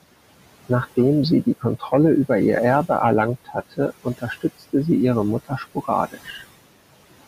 Nachdem sie die Kontrolle über ihr Erbe erlangt hatte, unterstützte sie ihre Mutter sporadisch.